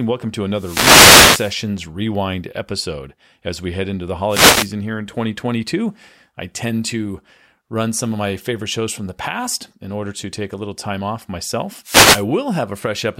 and welcome to another Real Estate Sessions Rewind episode. As we head into the holiday season here in 2022, I tend to run some of my favorite shows from the past in order to take a little time off myself. I will have a fresh